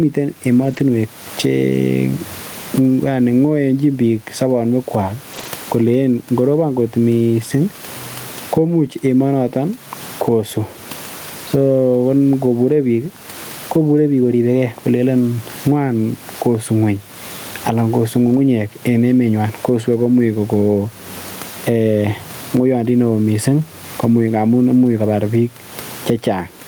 komitei ematunwek che ng'oenchik piik sapanwekwak koleen ngorop angot missing' komuch emanotok kosu. So ngopure piik, kopure piik koripe gei kolelen ng'wany kosu ng'uny. Ang' ko suu ng'ung'unyek en emewa kosue komuch kokon ng'oyandit ne oo missing' amu imuchi kopar piik che chang'.